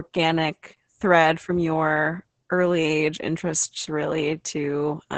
organic thread from your early age interests really to